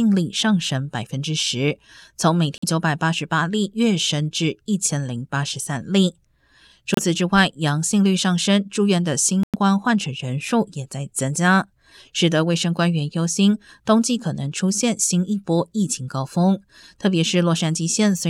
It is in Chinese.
病例上升百分之十，从每天九百八十八例跃升至一千零八十三例。除此之外，阳性率上升，住院的新冠患者人数也在增加。使得卫生官员忧心，冬季可能出现新一波疫情高峰。特别是洛杉矶县，虽